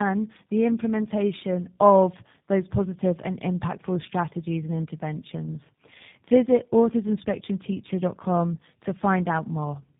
the implementation of those positive and impactful strategies and interventions. Visit autismspectrumteacher.com to find out more.